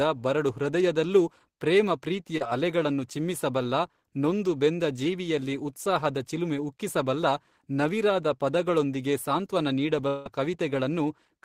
ಬರಡು ಹೃದಯದಲ್ಲೂ, ಪ್ರೇಮಪ್ರೀತಿಯ ಅಲೆಗಳನ್ನು ಚಿಮ್ಮಿಸಬಲ್ಲ, ನೊಂದು ಬೆಂದ ಜೀವಿಯಲ್ಲಿ ಉತ್ಸಾಹದ ಚಿಲುಮೆ ಉಕ್ಕಿಸಬಲ್ಲ, ನವಿರಾದ ಪದಗಳೊಂದಿಗೆ ಸಾಂತ್ವನ ನೀಡಬಲ್ಲ ಕವಿತೆಗಳನ್ನು